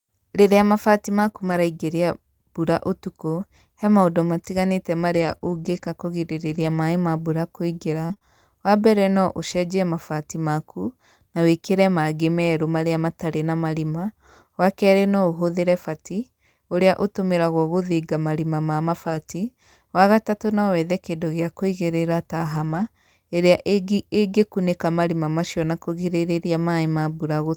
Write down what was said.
Rĩrĩa mabati maku maraingĩria mbura ũtukũ he maũndũ matiganĩte marĩa ũngĩka kũgirĩrĩria maĩ na mbura kũingĩra, wa mbere no ũcenjie mabati maku na wĩkĩre mangĩ merũ marĩa matarĩ na marima, wa kerĩ no ũhũthĩre bati ũrĩa ũtũmĩragwo gũthinga marima ma mabati, wagatatũ no wethe kĩndũ gĩa kũigĩrĩra ta hama, ĩrĩa ĩngĩ ĩngĩ kũnĩka marima macio na kũrigĩrĩria maĩ ma mbura